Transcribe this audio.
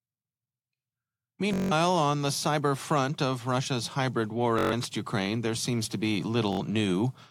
Meanwhile, on the cyber front of Russia's hybrid war against Ukraine, there seems to be little new.